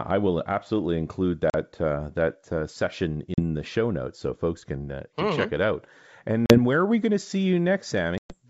I will absolutely include that uh, that uh, session in the show notes so folks can, uh, can mm-hmm. check it out. And then where are we going to see you next, Sami?